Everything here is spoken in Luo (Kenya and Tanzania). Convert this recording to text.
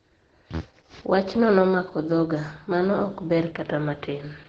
Wachno nomako dhoga'Mano ok ber kata matini.'